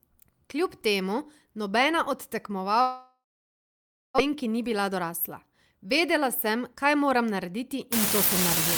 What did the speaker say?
Kljub temu nobena od tekmovalk Slovenki ni bila dorasla: "Vedela sem, kaj moram narediti in to sem naredila.